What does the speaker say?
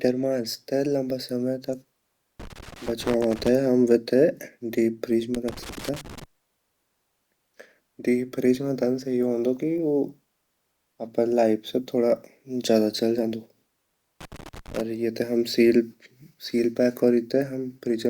मांस ते लम्बा समय ते बचोंडो ते हम वेते डीप फ्रिज मा रख सकदा, डीप फ्रिज मा धन से यु वोंदु की उ अपरा लाइफ से थोड़ा ज़्यादा चल जांदू अर येते हम सील पैक कोरी ते हम फ्रिजर